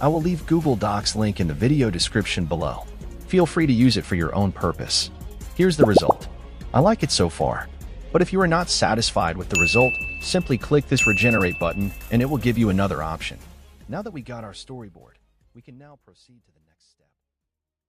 I will leave Google Docs link in the video description below. Feel free to use it for your own purpose. Here's the result. I like it so far. But if you are not satisfied with the result, simply click this regenerate button and it will give you another option. Now that we got our storyboard, we can now proceed to the next step.